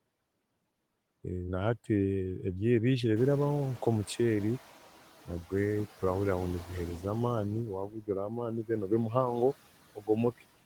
nahati ebi- ebiijire birabaho nk’omuceeri nagwe turahurira ngu niguheereza amaani, waagudya ora- amaani then obe muhango ogomoke,